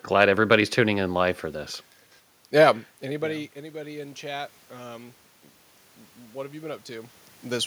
Glad everybody's tuning in live for this. Yeah. Anybody yeah. anybody in chat? Um, what have you been up to this